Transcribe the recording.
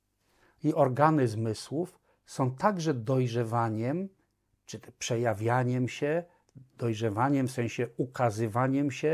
i organy zmysłów są także dojrzewaniem czy przejawianiem się dojrzewaniem, w sensie ukazywaniem się